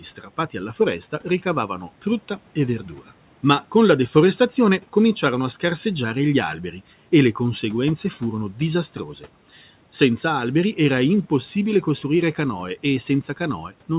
strappati alla foresta ricavavano frutta e verdura. Ma con la deforestazione cominciarono a scarseggiare gli alberi e le conseguenze furono disastrose. Senza alberi era impossibile costruire canoe e senza canoe non